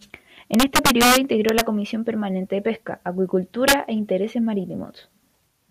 En este período integró la comisión permanente de Pesca, Acuicultura e Intereses Marítimos.